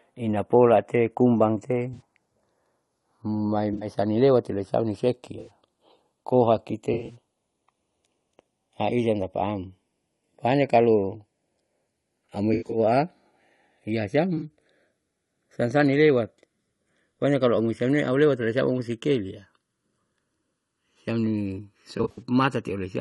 Inapolate, kumbangte maimai sanilewat nisekea kohakite ahisiam tapaam, pohanya kalo amoikoa hiya siam siam sanilewat pohanya kalo amoi siamne au lewat aumusi kelia. Siam ini sokup matati olesiam